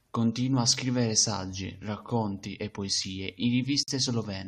Continua a scrivere saggi, racconti e poesie in riviste slovene.